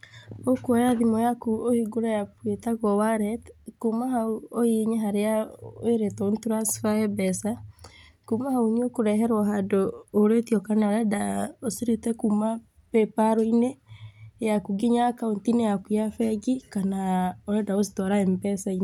Ũkũoya thimũ yaku ũhingũre app ĩtagwo wallet kuuma hau, ũhihinye harĩa wĩrĩtwo ũ transfer mbeca, kuuma hau nĩ ũkũreherwo handũ ũũrĩtio kana ũrenda ũcirute kuuma Paypal-inĩ yaku nginya akaũnti-inĩ yaku ya bengi kana ũrenda gũcitwara M-Pesa-inĩ,